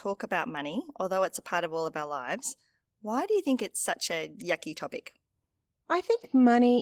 talk about money, although it's a part of all of our lives. Why do you think it's such a yucky topic? I think money